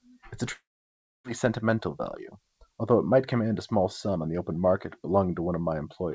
It's a sentimental value, although it might command a small sum on the open market, belonging to one of my employers.